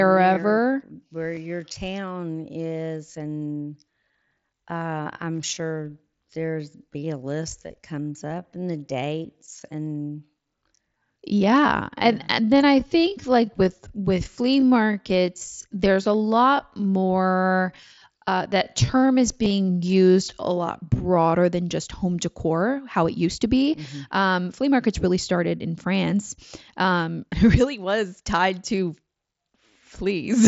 wherever where your town is, and uh, I'm sure there's be a list that comes up and the dates and yeah and, and, then i think like with with flea markets there's a lot more uh, that term is being used a lot broader than just home decor how it used to be mm-hmm. um, flea markets really started in france um, really was tied to fleas